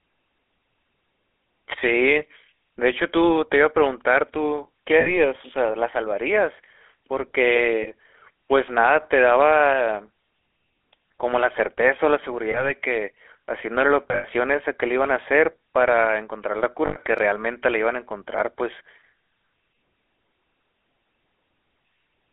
sí. De hecho, tú te iba a preguntar, tú, ¿qué harías? O sea, ¿la salvarías? Porque, pues nada, te daba. como la certeza o la seguridad de que haciéndole la operación esa que le iban a hacer para encontrar la cura, que realmente la iban a encontrar, pues,